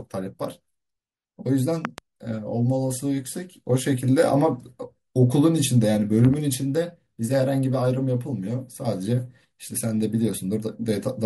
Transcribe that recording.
talep var. O yüzden e, olma olasılığı yüksek o şekilde ama okulun içinde yani bölümün içinde bize herhangi bir ayrım yapılmıyor. Sadece işte sen de biliyorsundur da- data,